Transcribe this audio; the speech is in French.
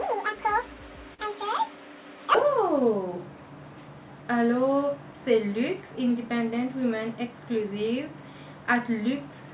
Alors, c'est Luxe Independent Women Exclusive at Luxe